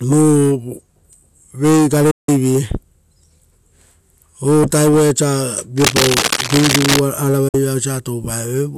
Vegei garereivi evo vutaia osia viapau givugivu aravaiva osia toupave,